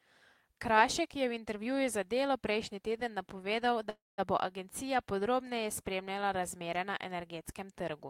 Krašek je v intervjuju za Delo prejšnji teden napovedal, bo agencija podrobneje spremljala razmere na energetskem trgu.